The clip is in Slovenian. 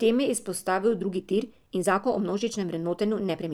tem je izpostavil drugi tir in zakon o množičnem vrednotenju